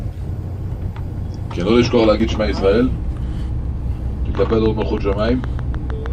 שלא לשכוח להגיד שמע ישראל, תתאבד עוד מלכות שמיים.